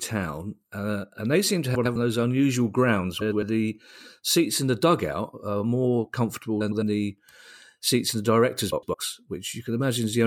Town. Uh, and they seem to have one of those unusual grounds where the seats in the dugout are more comfortable than the seats in the director's box, which you can imagine is the